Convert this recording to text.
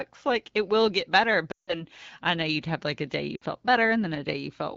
Like it will get better, but then I know you'd have like a day you felt better and then a day you felt